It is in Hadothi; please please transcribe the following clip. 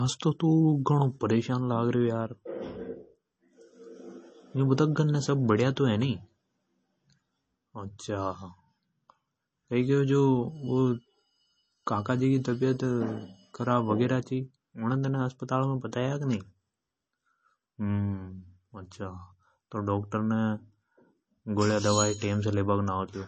आज तो तू घनो परेशान लागरयो यार। घरने सब बडीआ तो है नि। अच्छा मैने सुनी काका जी की तबियत खराब ची तो तेने उने अस्पताल मे बताया की नि। हु अच्छा। तो डाकटर ने गोली दवाई टेम् से लेबा को नाव ल्यो।